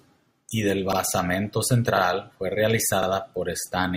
y del basamento central fue realizada por Estany.